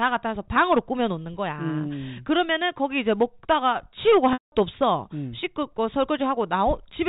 다 갖다 놔서 방으로 꾸며놓는 거야. 음. 그러면은 거기 이제 먹다가 치우고 할 것도 없어. 음. 씻고 설거지하고 나오, 집에